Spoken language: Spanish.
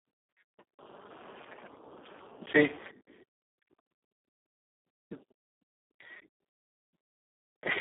Sí.